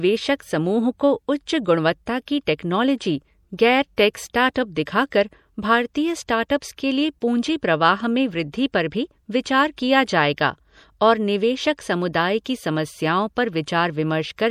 निवेशक समूह को उच्च गुणवत्ता की टेकनोलॉजी, गैर टेक स्टार्टअप दिखाकर भारतीय स्टार्टअप्स के लिए पूंजी प्रवाह में वृद्धि पर भी विचार किया जाएगा और निवेशक समुदाय की समस्याओं पर विचार विमर्श